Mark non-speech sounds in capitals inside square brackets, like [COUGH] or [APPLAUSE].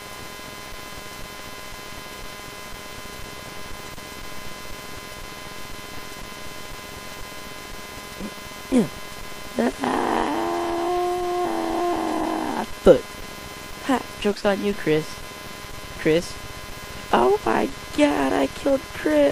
to him. [COUGHS] Foot. Ha, joke's on you, Chris. Chris? Oh my god, I killed Chris!